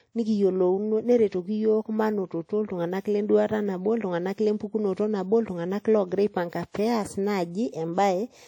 , nikiyiolouno, neretoki yiook manototo iltunganak le mpukunoto nabo, iltunganak lenduata nabo , iltunganak logira aipanka peas naji embae